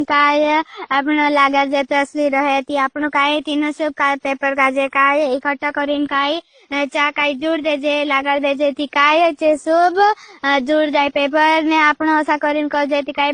काई आपनो लगड़ देत तसली रहे। ती आपनो काई तीनो शुब काई पेपर काजे काई इख़टा करें। काई चा काई जूड़ देजे लगड़ देजे ती काई चे। शुब जूड़ जाई पेपर ने आपनो होसा करें। काई जैती काई